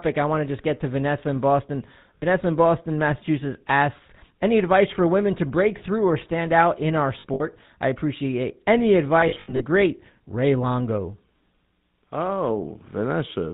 I want to just get to Vanessa in Boston. Vanessa in Boston, Massachusetts asks, any advice for women to break through or stand out in our sport? I appreciate any advice from the great Ray Longo. Oh, Vanessa,